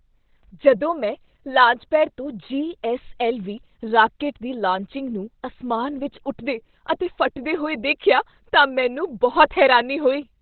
ਜਦੋਂ ਮੈਂ ਲਾਂਚਪੇਡ ਤੋਂ ਜੀ.ਐੱਸ.ਐੱਲ.ਵੀ. ਰਾਕੇਟ ਦੀ ਲਾਂਚਿੰਗ ਨੂੰ ਅਸਮਾਨ ਵਿੱਚ ਉੱਠਦੇ ਅਤੇ ਫਟਦੇ ਹੋਏ ਦੇਖਿਆ ਤਾਂ ਮੈਨੂੰ ਬਹੁਤ ਹੈਰਾਨੀ ਹੋਈ।